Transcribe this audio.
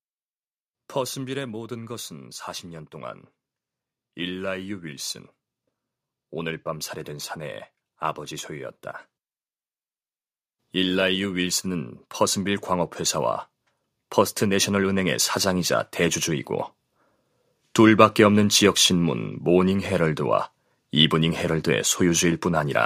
퍼슨빌의 모든 것은 40년 동안 일라이유 윌슨, 오늘 밤 살해된 사내의 아버지 소유였다. 일라이유 윌슨은 퍼슨빌 광업회사와 퍼스트 내셔널 은행의 사장이자 대주주이고 둘밖에 없는 지역 신문 모닝 헤럴드와 이브닝 헤럴드의 소유주일 뿐 아니라